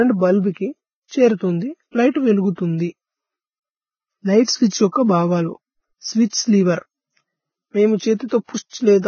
Light സ്വിത്ഛ് യുക്ക ഭഗാലു, സ്വിത്ഛ് lever. മേമു ഛേതു to പുശ്ലേധ,